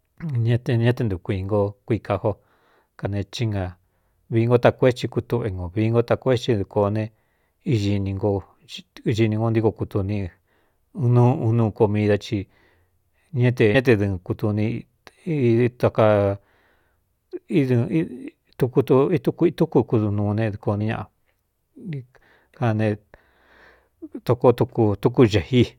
ñá te ntukuingo kuiká jo ka ne chi na viī ngo takoo é ti kutuꞌu e ngō vi ngo takoo é xi dɨko ne ixini ngo ntíko kutni un nuu komida ci ñña te dɨɨn kuunituku kudn nuu ne dkō ñꞌa kane toko kutuku xēꞌi.